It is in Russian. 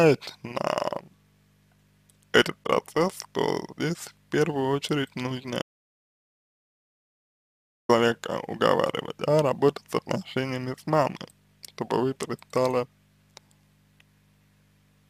влияет на этот процесс, то здесь в первую очередь нужно человека уговаривать, а работать с отношениями с мамой, чтобы вы перестали